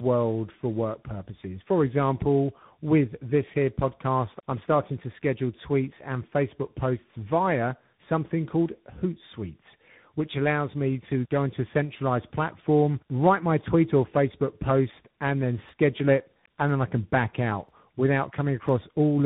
world for work purposes. For example, with this here podcast, I'm starting to schedule tweets and Facebook posts via something called Hootsuite, which allows me to go into a centralized platform, write my tweet or Facebook post, and then schedule it, and then I can back out without coming across all